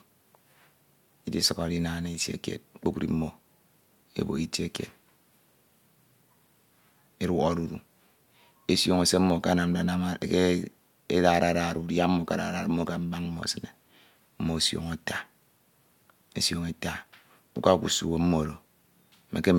Idisukhode mana itie kied kpukpru mmo eboho itie kied eduọk odudu, esioño se mmo akanamde anam e ekedade da udia mmo akadadeda mmodo ke mbañ mmo esine mmo osioño ata, esioño eta, uka ukosube mmo do mekeme